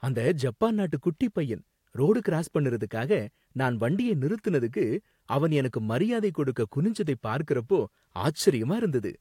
அந்த ஜப்பான் நாட்டு குட்டிப் பையன் ரோடு கிராஸ் பண்ணுறதுக்காக நான் வண்டியை நிறுத்தினதுக்கு அவன் எனக்கு மரியாதை கொடுக்க குனிஞ்சதை பார்க்கறப்போ ஆச்சரியமா இருந்தது